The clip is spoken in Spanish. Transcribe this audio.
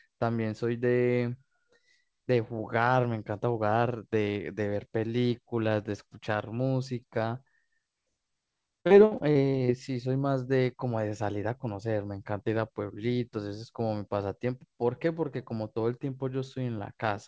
También soy de, de jugar, me encanta jugar, de, de ver películas, de escuchar música. Pero eh, sí, soy más de como de salir a conocer, me encanta ir a pueblitos, ese es como mi pasatiempo. ¿Por qué? Porque como todo el tiempo yo estoy en la casa,